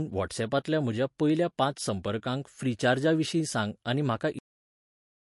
व्हॉट्सऍपांतल्या म्हज्या पयल्या पांच संपर्कांक फ्रिचार्जाविशीं सांग आनी म्हाका